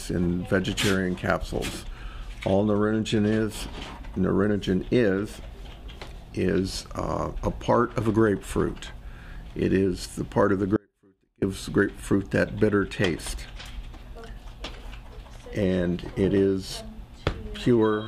in vegetarian capsules. All naringenin is, naringenin is, is uh, a part of a grapefruit. It is the part of the gives grapefruit that bitter taste. And it is pure